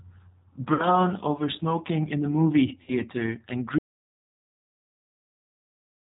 Brown over smoking in the movie theater, and Green